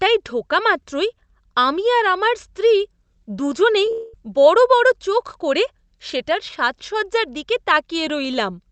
ঢোকামাত্রই আমি আর আমার স্ত্রী দু'জনেই বড় বড় চোখ করে সেটার সাজসজ্জার দিকে তাকিয়ে রইলাম।